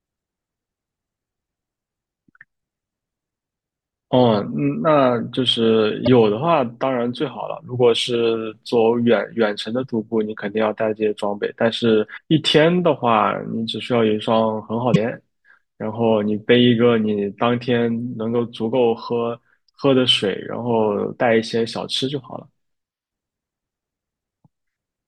哦，嗯那就是有的话，当然最好了。如果是走远远程的徒步，你肯定要带这些装备。但是，一天的话，你只需要有一双很好鞋，然后你背一个你当天能够足够喝喝的水，然后带一些小吃就好了。